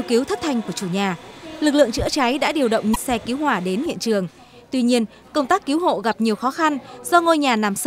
cứu thất thanh của chủ nhà. Lực lượng chữa cháy đã điều động xe cứu hỏa đến hiện trường. Tuy nhiên, công tác cứu hộ gặp nhiều khó khăn do ngôi nhà nằm sâu